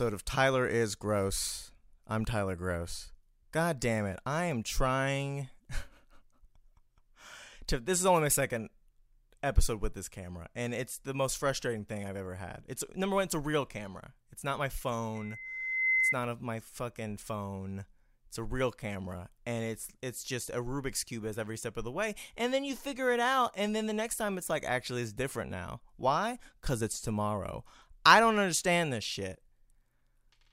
of Tyler is Gross. I'm Tyler Gross. God damn it. I am trying to. This is only my second episode with this camera, and it's the most frustrating thing I've ever had. It's number one, it's a real camera. It's not my phone. It's not a, my fucking phone. It's a real camera, and it's it's just a Rubik's cube as every step of the way. And then you figure it out, and then the next time it's like actually it's different now. Why? Cause it's tomorrow. I don't understand this shit.